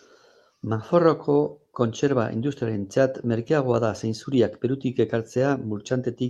Nafarroako kontserba industriarentzat merkeagoa da zainzuriak Perutik ekartzea Murchantetik